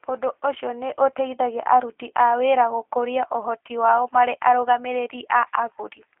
Ũndũ ũcio nĩ ũteithagia aruti a wĩra gũkũria ũhoti wao marĩ arũgamĩrĩri a agũri.